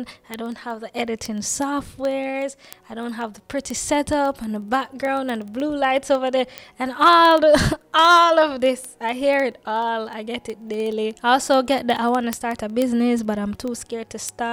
I don't have the editing softwares, I don't have the pretty setup and the background and the blue lights over there, and all the all of this. I hear it all. I get it daily. I also get that I want to start a business, but I'm too scared to start.